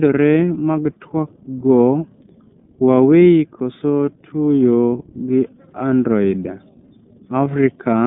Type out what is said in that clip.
mag twak go Huawei koso tuyo gi Android: Afrika